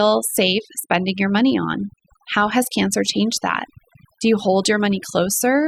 safe spending your money on? How has cancer changed that? Do you hold your money closer,